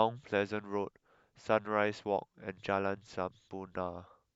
Mount Pleasant Road Sunrise Walk and Jalan Sampurna